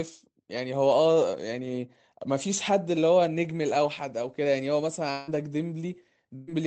يعني هو اه يعني ما فيش حد اللي هو النجم الأوحد أو كده يعني هو مثلا عندك ديمبلي ديمبلي